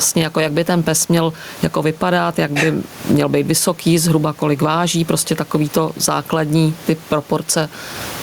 vlastně, jako jak by ten pes měl jako vypadat, jak by měl být vysoký, zhruba kolik váží, prostě takový to základní typ proporce